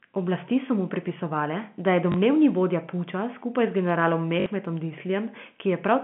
Oblasti so mu pripisovale, da je domnevni vodja puča skupaj z generalom Mehmetom Dislijem, ki je prav